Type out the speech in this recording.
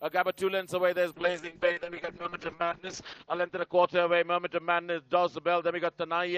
A gap of two lengths away, there's Blazing Bay. Then we got Moment of Madness, a length and a quarter away, Moment of Madness, Dozabel. Then we got Tanaya.